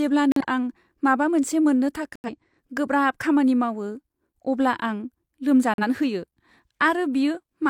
जेब्लानो आं माबा मोनसे मोन्नो थाखाय गोब्राब खामानि मावो, अब्ला आं लोमजान होयो, आरो बेयो